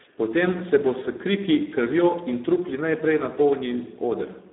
Potem se bo s kriki, krvjo in trupli najprej napolnil oder.